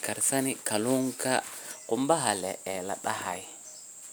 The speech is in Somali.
karsanay kalluunka qumbaha ee la dahaadhay.